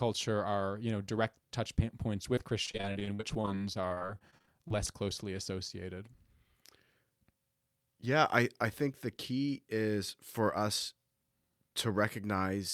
culture are you know direct touch points with Christianity and which ones are less closely associated. Yeah, I, I think the key is for us to recognize